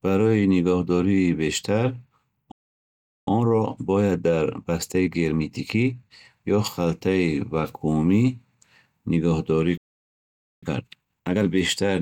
Барои нигоҳдории бештар, онро бояд дар бастаи герметикӣ ё халтаи вакуумӣ нигоҳдорӣ кард. Агар бештар